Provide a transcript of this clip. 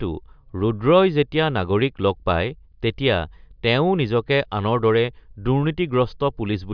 ৰুদ্ৰই যেতিয়া নাগৰীক লগ পায় তেতিয়া তেৱো নিজকে আনৰ দৰে দুৰ্নীতিগ্ৰস্ত পুলিচ